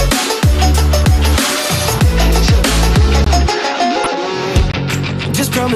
promise